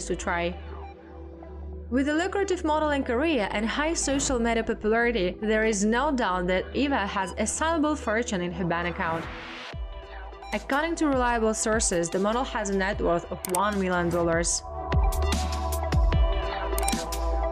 to try. With a lucrative modeling career and high social media popularity, there is no doubt that Eva has a sizable fortune in her bank account. According to reliable sources, the model has a net worth of $1 million.